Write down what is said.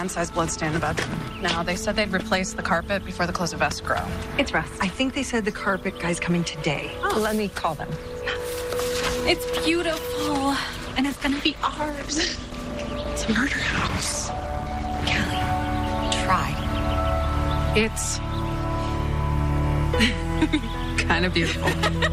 man-sized blood stain in the bedroom. Now, they said they'd replace the carpet before the close of escrow. It's rust. I think they said the carpet guy's coming today. Oh. Let me call them. It's beautiful, and it's gonna be ours. It's a murder house try. It's kind of beautiful.